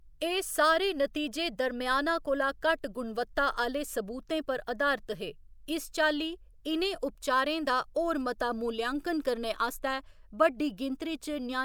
एह्‌‌ सारे नतीजे दरम्याना कोला घट्ट गुणवत्ता आह्‌‌‌ले सबूतें पर अधारत हे, इस चाल्ली इ'नें उपचारें दा होर मता मूल्यांकन करने आस्तै बड्डी गिनतरी च